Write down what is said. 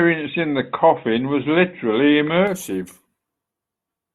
in the coffin was literally immersive.